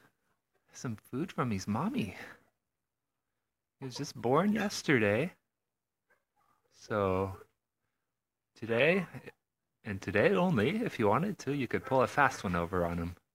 some food from his mommy. He was just born yesterday. So today, and today only, if you wanted to, you could pull a fast one over on him.